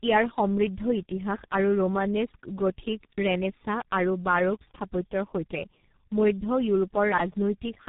ইয়াৰ সমৃদ্ধ ইতিহাস আৰু ৰোমানেস্ক, গথিক, ৰেনেছাঁ আৰু বাৰ'ক স্থাপত্যৰ সৈতে মধ্য ইউৰোপৰ ৰাজনৈতিক,